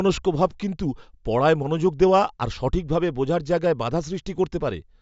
অন্যমনস্কভাব কিন্তু পড়ায় মনোযোগ দেওয়া আর সঠিকভাবে বোঝার জায়গায় বাধা সৃষ্টি করতে পারে।